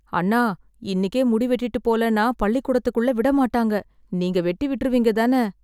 அண்ணா, இன்னிக்கே முடி வெட்டிட்டுப் போலேன்னா, பள்ளிக்கூடத்துக்குள்ள விட மாட்டாங்க. நீங்க வெட்டி விட்ருவீங்க தான?